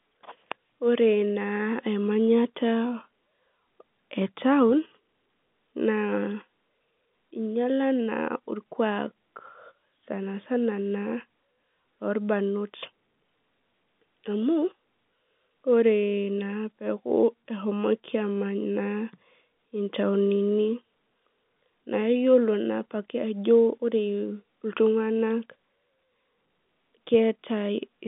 Ore naa emanyata etaun na inyala na orkuak sanasana lorbarnot amu ore na nepuoi amany ntaunini na iyolo na ajo ore ltunganak keetae